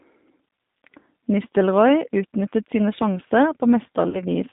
Nistelrooy utnyttet sine sjanser på mesterlig vis.